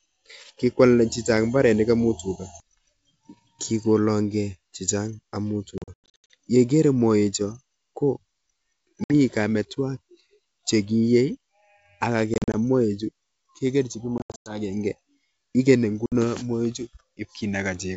Kikwalda chechang' mbarenik amuu tuga. Kikolangkeiy chechang 'amuu tuga. Ye igere moek cho, ko mii kametwagik che kiiyei, akagenam moek chu kekerchi kimasta agenge. Ikeni nguno moek chu ipkinaka chego